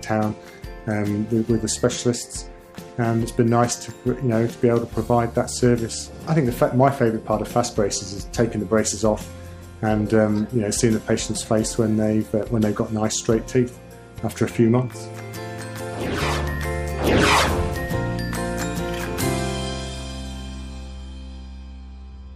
town um, with, with the specialists. And um, it's been nice to, you know, to be able to provide that service. I think the my favourite part of Fastbraces is taking the braces off and, um, you know, seeing the patient's face when they've, uh, when they've got nice straight teeth after a few months.